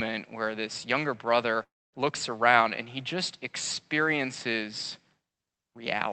where this younger brother looks around and he just experiences reality.